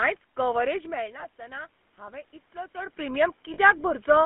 कांयच कव्हरेज मेळनासतना हांवें इतलो चड प्रिमियम कित्याक भरचो?